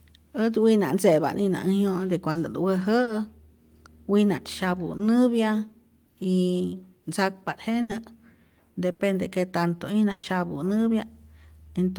Ät wina' ntze'pa't'ijna äj yo'te cuando't wäjä'äk, wina't syapu'näpya y tzakpa't jenä depende que tanto'ijna syapunäpya't